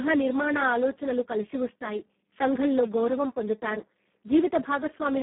నిర్మాణ ఆలోచనలు కలిసి వస్తాయి సంఘంలో గౌరవం పొందుతారు జీవిత భాగస్వామి